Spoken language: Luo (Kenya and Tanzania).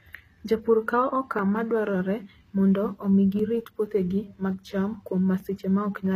Jopur kawo okang' madwarore mondo omi girit puothegi mag cham kuom masiche ma ok nyal